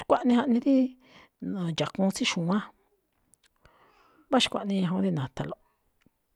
Xkuaꞌnii jaꞌnii dí no̱dxa̱kuun tsí xu̱wán. Mbá xkuaꞌnii ñajuun rí na̱tha̱nlo̱ꞌ.